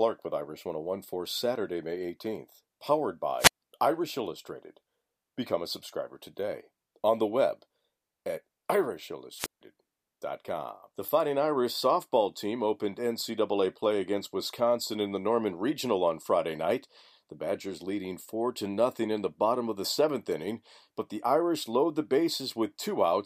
Clark with Irish 101 for Saturday, May 18th, powered by Irish Illustrated. Become a subscriber today on the web at irishillustrated.com. The Fighting Irish softball team opened NCAA play against Wisconsin in the Norman Regional on Friday night. The Badgers leading 4 to nothing in the bottom of the 7th inning, but the Irish load the bases with two outs